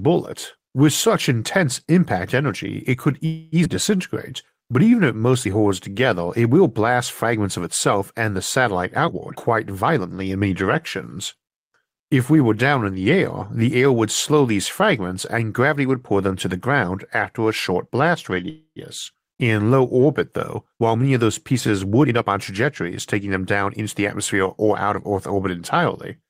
bullet. With such intense impact energy, it could easily disintegrate, but even if it mostly holds together, it will blast fragments of itself and the satellite outward quite violently in many directions. If we were down in the air, the air would slow these fragments and gravity would pull them to the ground after a short blast radius. In low orbit, though, while many of those pieces would end up on trajectories taking them down into the atmosphere or out of Earth orbit entirely,